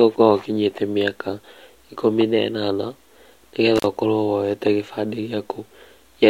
gũkorwo ũkinyĩte mĩaka ikũmi na ĩnana, nĩgetha ũkorwo woete gĩbandĩ gĩaku gĩa